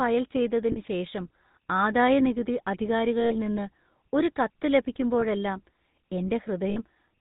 file ചെയ്തതിന് ശേഷം ആദായനികുതി അധികാരികളിൽ നിന്ന് ഒരു കത്ത് ലഭിക്കുമ്പോഴെല്ലാം എന്‍റെ ഹൃദയം